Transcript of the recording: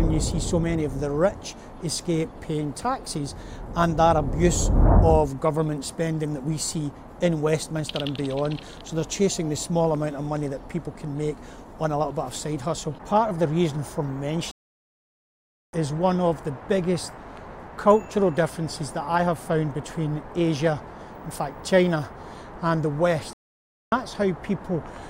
when you see so many of the rich escape paying taxes and that abuse of government spending that we see in Westminster and beyond. So they're chasing the small amount of money that people can make on a little bit of side hustle. Part of the reason for mentioning is one of the biggest cultural differences that I have found between Asia, in fact China, and the West. that's how people